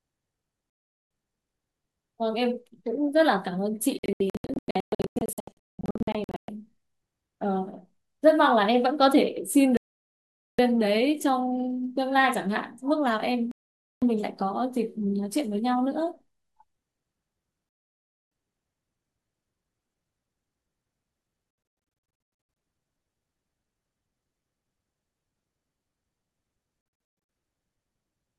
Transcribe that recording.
Vâng, em cũng rất là cảm ơn chị vì những cái lời chia sẻ ngày hôm nay và em ờ, rất mong là em vẫn có thể xin khuyên đấy trong tương lai chẳng hạn. Lúc nào em em mình lại có dịp nói chuyện với nhau nữa.